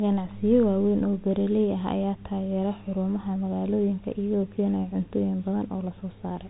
Ganacsiyo waaweyn oo beeraley ah ayaa taageera xarumaha magaalooyinka iyagoo keenaya cuntooyin badan oo la soo saaro.